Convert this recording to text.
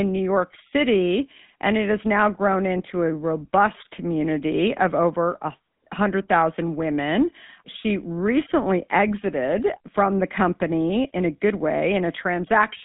in New York City. And it has now grown into a robust community of over a 100,000 women. She recently exited from the company in a good way, in a transaction.